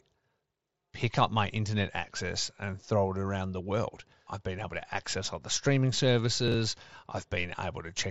pick up my internet access and throw it around the world. I've been able to access all the streaming services, I've been able to check